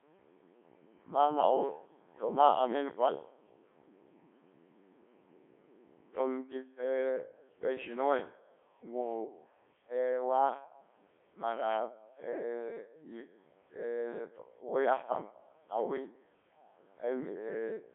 ma maghu to ma amin kul tom ki pai shinunghai guh waas ma da yit kughi yaa pang a wuyi ai mi